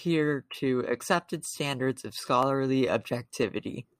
adhere to accepted standards of scholarly objectivity.